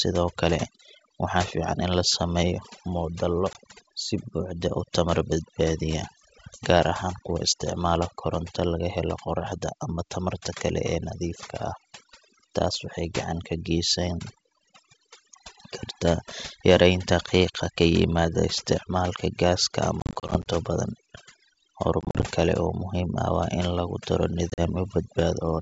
Sidoo kale, waxaa fiican in la sameeyo moodallo si buuxda u tamar-badbaadiya, gaar ahaan kuwa isticmaala koronto laga helo qorraxda ama tamarta kale ee nadiifka ah. Taas waxay gacan ka geysan kartaa yareynta qiiqa ka yimaada isticmaalka gaaska ama koronto badan. Horumar kale oo muhiim ah waa in lagu daro nidaamyo badbaado oo